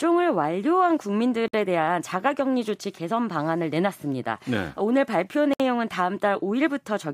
완료한 국민들에 대한 자가격리 조치 개선 방안을 내놨습니다. 네. 오늘 발표 내용은 다음 달 5일부터